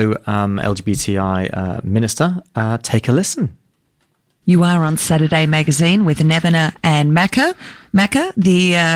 um, LGBTI uh, minister. Uh, take a listen. You are on Saturday Magazine with Nevena and Macca. Macca, the uh,